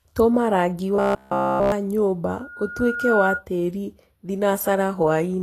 tuma rangĩ wa tawa wa nyũmba ũtũĩke wa tiiri thĩnacara hwaĩnĩ